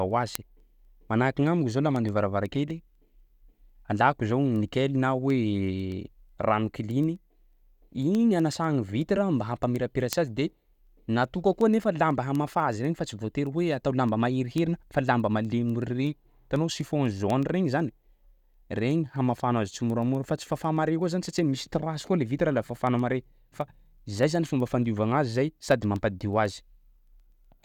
hoazy. Manahaky gn'amiko zao laha mandio varavarankely alako zao nickel na hoe rano kliny, igny anasa gny vitra mba hampamirapiratry azy de natoka koa nefa lamba hamafa azy agny fa tsy voatery hoe atao lamba mahirihirina fa lamba malemy re. Hitanao chiffon jaune regny zany, regny hamafanao azy tsimoramora fa tsy fafa mare koa zany fa misy trasy koa le vitra laha vao fafanao mare fa zay zany ny fomba fandiovagna azy zay sady mampadio azy.